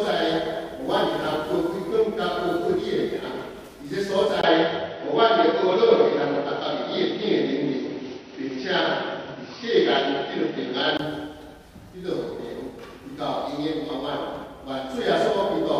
万水啊，所领